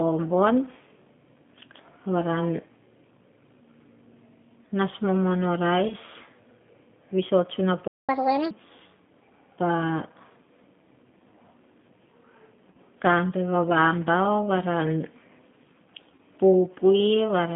bobono. Varon nas momoa o rice. Viso tsuno pa ruene. Pa kabina va-vabao varan pupui. Kah